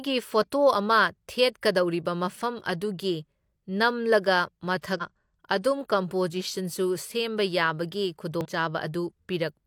Photo ꯑꯃ ꯊꯦꯠꯀꯗꯧꯔꯤꯕ ꯃꯐꯝ ꯑꯗꯨꯒꯤ ꯅꯝꯂꯒ ꯃꯊꯛꯇ ꯑꯗꯨꯝ ꯀꯝꯄꯣꯖꯤꯁꯟꯁꯨ ꯁꯦꯝꯕ ꯌꯥꯕꯒꯤ ꯈꯨꯗꯣꯡꯆꯥꯕ ꯑꯗꯨ ꯄꯤꯔꯛꯄ꯫